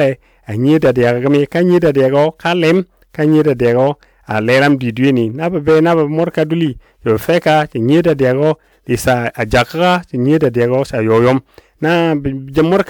a nyiyo dadiyagɔ gəmi ka nyiyo dadiyago ka lem ka nyiyo dadiyagɔ a lela di dweyeni na bə be nabɔ mʊrka dul bəno sə nyiyo dadiya gɔ a ja kəgga sə nyiyo dadiya sa yɔ yɔ na jə mʊrkabɔ